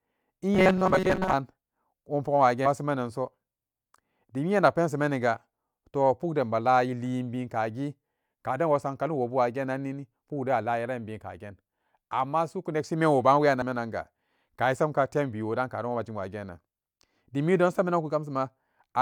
inye inno magennagan won pogan wa asemananso dim inye innak pensemeniga to pukden be lalin bin kagi kaden wosam kalum wobu wagenannini pukwoden ala yelanan bin kagen amma su'uku nekshi memwoban wayannan injimananga ka isamka tembewodan karan wo jim wa genan dimmidon sabenan kagamsema a